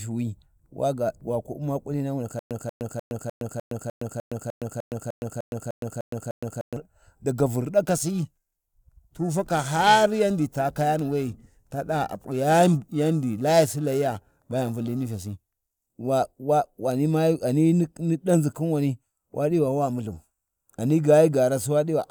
nufyuwi i waga walau U’ma kulina wa ga daga Vurɗakasi tu faka har ghi ta we kaya ghi ta we kayani we'e, a p’i yan layasi Layiya ba yan Vuli nufyasi, wa—wa-wa ghani hi ni ɗanʒi khin wani, wa ɗi va wa Multhau ghani ga hyi gaara, sai waɗiva